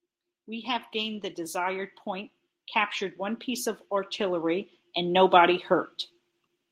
We have gained the desired point, captured one piece of artillery and nobody hurt.